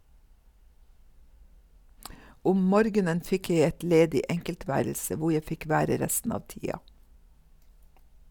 Om morgenen fikk jeg et ledig enkeltværelse hvor jeg fikk være resten av tida.